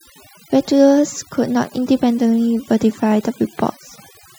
Reuters could not independently verify the reports